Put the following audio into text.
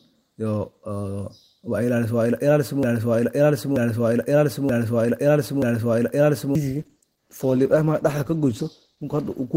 oo wailaalise Indizi ka marka daxdata ka gooyso uu ku